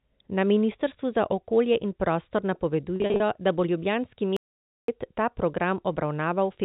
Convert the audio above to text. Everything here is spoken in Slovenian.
Na ministrstvu za okolje in prostor napovedujejo, da bo ljubljanski mestni svet ta program obravnaval